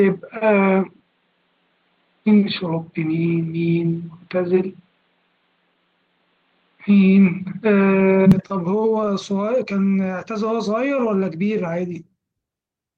يبقى مين مش أوروبي مين مين معتزل مين آه، طب هو صغير كان اعتزل وهو صغير ولا كبير عادي؟